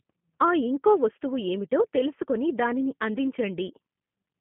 ఆ ఇంకో వస్తువు ఏమిటో తెలుసుకుని దానిని అందించండి.